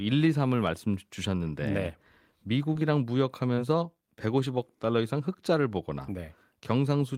1, 2, 3을 말씀 주셨는데 네. 미국이랑 무역하면서 150억 달러 이상 흑자를 보거나 네. 경상수지